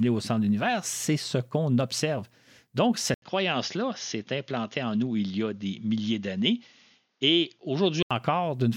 au centre de l'univers. C'est ce qu'on observe. Donc, cette croyance-là s'est implantée en nous il y a des milliers d'années. Et aujourd'hui encore, d'une